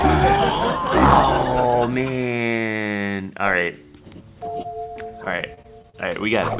oh man! All right, all right, all right. We got it.